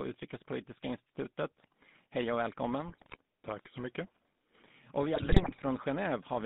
Utrikespolitiska institutet. Hej och välkommen! Tack så mycket! Och via länk från Genève har vi